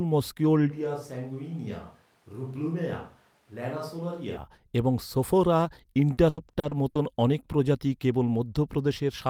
Holmskioldia sanguinea, Blumea lanceolaria এবং Sophora interrupta মতো অনেক প্রজাতি কেবল মধ্যপ্রদেশের